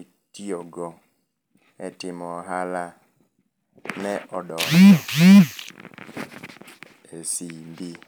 itiyogo e timo ohala ne odonjo e simbi.